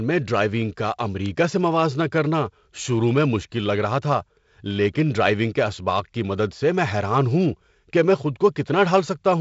میں ڈرائیونگ کا امریکہ سے موازنہ کرنا شروع میں مشکل لگ رہا تھا، لیکن ڈرائیونگ کے اسباق کی مدد سے میں حیران ہوں کہ میں خود کو کتنا ڈھال سکتا